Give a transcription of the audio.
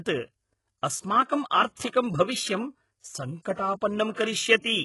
यत् अस्माकं आर्थिकं भविष्यं संकटापन्नं करिष्यति!